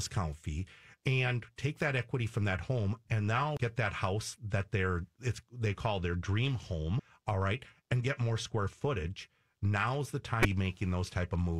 discount fee and take that equity from that home and now get that house that they're it's they call their dream home all right and get more square footage now's the time be making those type of moves